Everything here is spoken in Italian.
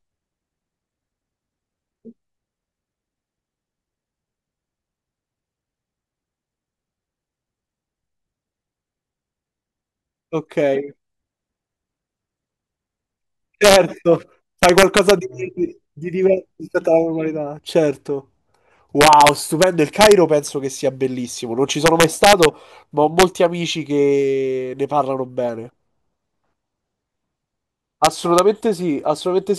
Ok, certo. Fai qualcosa di, di diverso rispetto alla normalità, certo. Wow, stupendo. Il Cairo penso che sia bellissimo. Non ci sono mai stato, ma ho molti amici che ne parlano bene. Assolutamente sì, assolutamente